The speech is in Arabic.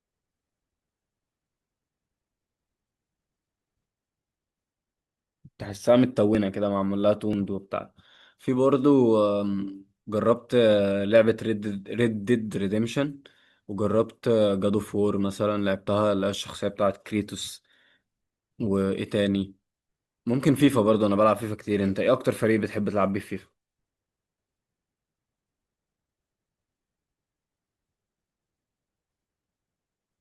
تحسها متلونة كده معمول لها توند وبتاع في برضو آم، جربت آه، لعبة ريد ريد ديد ريديمشن وجربت جاد اوف وور مثلا لعبتها اللي هي الشخصية بتاعت كريتوس وايه تاني ممكن فيفا برضو انا بلعب فيفا كتير انت ايه اكتر فريق بتحب تلعب بيه فيفا